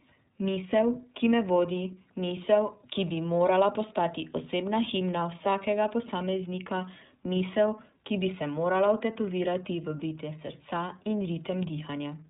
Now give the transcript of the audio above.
Misel, ki me vodi, misel, ki bi morala postati osebna himna vsakega posameznika, misel, ki bi se morala vtetovirati v bitje srca in ritem dihanja.